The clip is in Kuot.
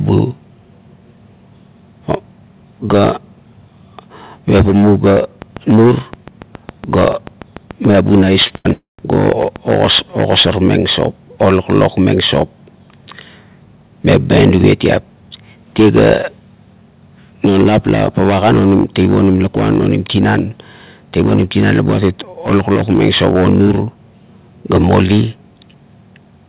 miabu ga ufirmeng ga nur ga miabu, na espan ga ogosarmeng sop o loklokmeng sop me miaba nuvietiap. Tie ga non lap la puakan teip onim lakuan onim tinan, teip onim tinan la buat oloklokmeng sop o nur ga moli